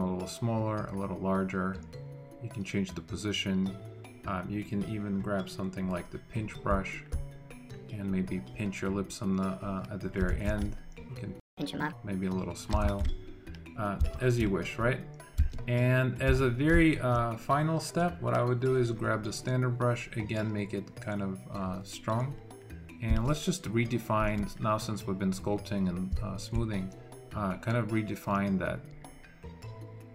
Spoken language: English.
a little smaller, a little larger. You can change the position. Um, you can even grab something like the pinch brush and maybe pinch your lips on the uh, at the very end. You can pinch them up, maybe a little smile, uh, as you wish, right? And as a very uh, final step, what I would do is grab the standard brush, again, make it kind of uh, strong, and let's just redefine, now since we've been sculpting and uh, smoothing, uh, kind of redefine that.